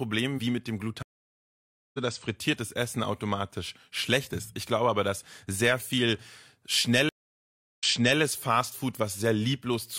Problem wie mit dem Glutamat. dass frittiertes Essen automatisch schlecht ist. Ich glaube aber, dass sehr viel schnelles Fastfood, was sehr lieblos